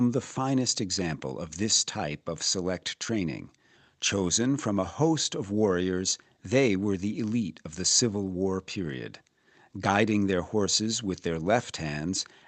the finest example of this type of select training – Chosen from a host of warriors, they were the elite of the Civil War period, guiding their horses with their left hands